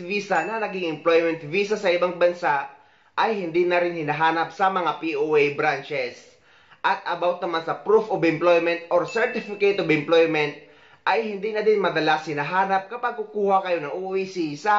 visa na naging employment visa sa ibang bansa ay hindi na rin hinahanap sa mga POA branches. At about naman sa proof of employment or certificate of employment ay hindi na din madalas hinahanap kapag kukuha kayo ng OEC sa